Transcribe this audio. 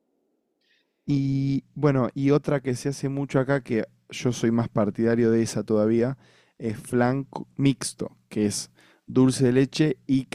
Y bueno, y otra que se hace mucho acá, que yo soy más partidario de esa todavía, es flan co- mixto, que es dulce de leche y